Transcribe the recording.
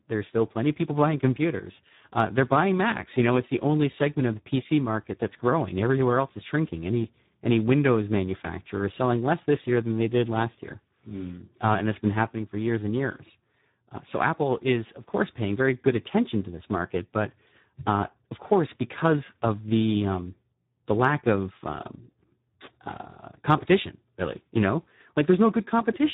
there's still plenty of people buying computers. Uh, they're buying Macs. You know, it's the only segment of the PC market that's growing. Everywhere else is shrinking. Any any Windows manufacturer is selling less this year than they did last year, mm. uh, and that's been happening for years and years. Uh, so Apple is, of course, paying very good attention to this market, but uh, of course, because of the um, the lack of um, uh, competition, really, you know, like there's no good competition